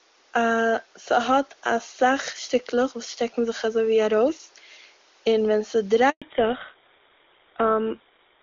א- ס'האט אסאך שטיקלעך וואס שטעקן זיך אזויווי ארויס און ווען ס'דרייט זיך